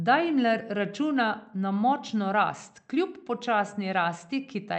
Daimler računa na močno rast kljub počasni rasti